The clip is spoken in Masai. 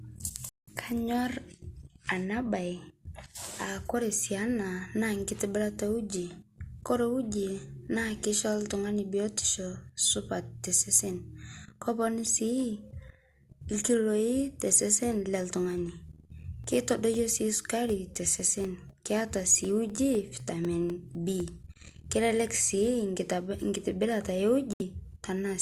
kanyor ana bai aa kore sii ana naa nkitibirata eujii kore uji naa keisho ltungani biotisho supat te sesen koponu sii lkiloi te sesen leltungani keitodoyoo sii sukari te sesen keata sii uji vitamin B kelelek sii nkitibirata ee uji tanaa